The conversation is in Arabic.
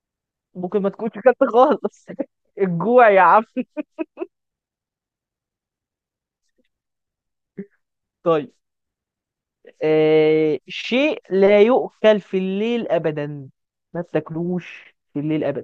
ممكن ما تكونش اكلت خالص الجوع يا عم طيب آه شيء لا يؤكل في الليل أبدا ما تاكلوش في الليل أبدا